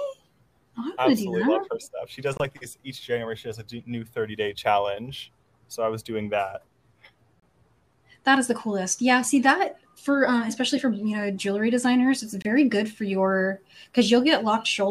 I Absolutely love her stuff. She does like these each January. She has a new thirty day challenge, so I was doing that. That is the coolest. Yeah, see that for uh, especially for you know jewelry designers, it's very good for your because you'll get locked